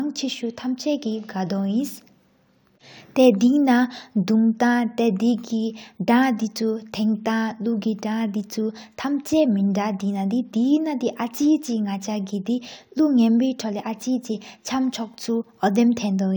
མང་ཆུ་སོ་གི ག་དི རིན་སྟེགས་གི་ན། དུང་ཐང་དང་དུཆུ་ཐང་ཐལུ་ གི་། དི་ཆུ་ཐམ་ཅ་མ། རིན་སྟེགས་གི་ དེཕ་རིང་ ཚ་བས་གི་གཅིག་དི། ལུ་ཡན་བོ་དེ་ལེགས་གཅིག་ གཅིག་གཅམ་ འཁོག་སུ་། གཅོད་མཆིག་འོ་ ར་རེད་འི་